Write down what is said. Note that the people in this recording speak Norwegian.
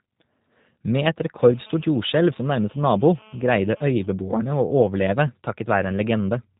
Med et rekordstort jordskjelv som nærmeste nabo, greide øybeboerne å overleve takket være en legende.